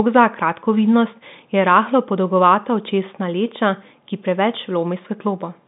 za kratkovidnost je rahlo podolgovata očesna leča, ki preveč lomi svetlobo.